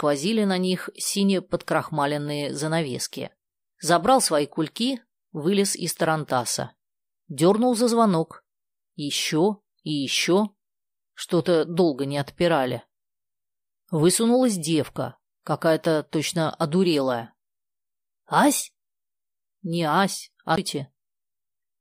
сквозили на них сине-подкрахмаленные занавески. Забрал свои кульки, вылез из тарантаса. Дернул за звонок. Еще и еще. Что-то долго не отпирали. Высунулась девка, какая-то точно одурелая. «Ась!» Не ась, а здравствуйте.